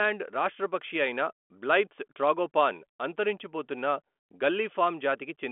రాష్ట్ర పక్షి అయిన బ్లైత్స్ ట్రాగోపాన్ అంతరించిపోతున్న గల్లీఫామ్ జాతికి